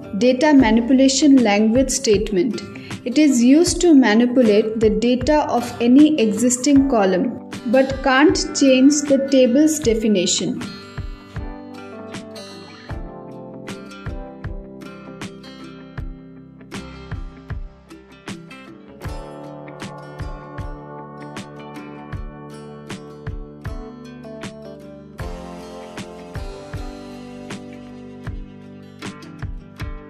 data manipulation language statement. It is used to manipulate the data of any existing column but can't change the table's definition.